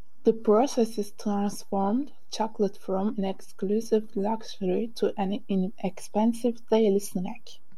The processes transformed chocolate from an exclusive luxury to an inexpensive daily snack.